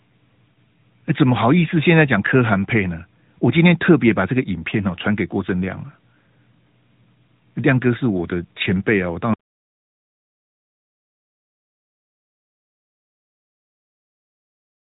怎么好意思现在讲柯韩配呢？我今天特别把这个影片哦传给郭正亮啊，亮哥是我的前辈啊，我当然交